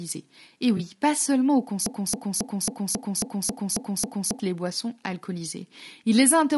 Et oui, pas seulement aux consommateurs les boissons alcoolisées. Il les a